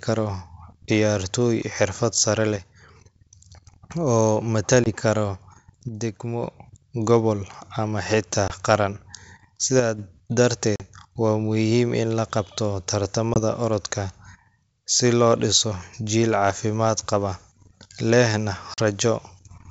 karo ciyaartoy xirfado sare leh oo matali kara degmo, gobol ama xitaa qaran. Sidaa darteed, waa muhiim in la qabto tartamada orodka si loo dhiso jiil caafimaad qaba, lehna rajo,